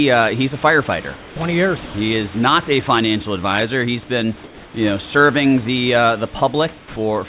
uh, he's a firefighter. Twenty years. He is not a financial advisor. He's been you know serving the uh, the public for